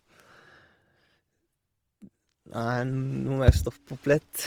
Nei, nå må jeg stoppe opp litt...